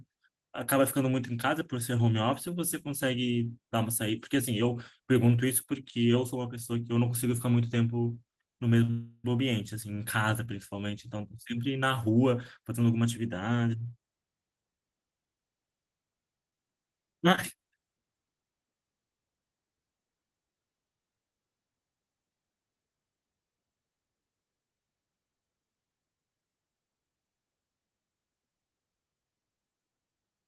acaba ficando muito em casa por ser home office ou você consegue dar uma saída? Porque assim, eu pergunto isso porque eu sou uma pessoa que eu não consigo ficar muito tempo no mesmo ambiente, assim, em casa principalmente. Então, tô sempre na rua, fazendo alguma atividade. Ah,